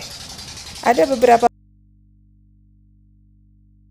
Ada beberapa